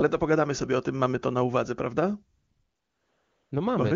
to pogadamy sobie o tym, mamy to na uwadze, prawda? No mamy, Borys?